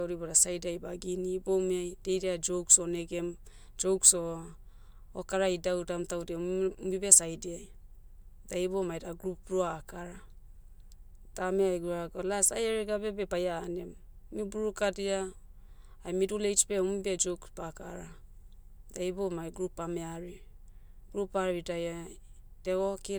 gaudia ibouda saidai bagini boumiai, daidia jokes onegem, jokes o, okara idauidaum taudia mu- umi beh saidiai. Da iboumai da group rua akara. Da ame hegiro aga las ai eregabe beh baia anem. Mui burukadia, hai middle age beh umbeh jokes bakara. Da iboumai group ame hari. Group ahari daiai- deh okay